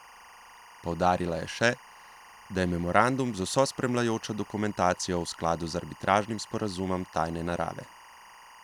Poudarila je še, da je memorandum z vso spremljajočo dokumentacijo v skladu z arbitražnim sporazumom tajne narave.